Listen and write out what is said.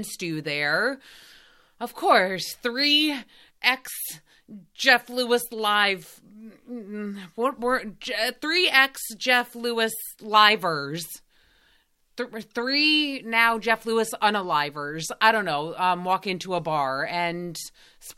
Stu there. Of course, three ex Jeff Lewis live. Mm, mm, mm, what were three ex Jeff Lewis livers? th- three now Jeff Lewis unalivers, I don't know, um, walk into a bar and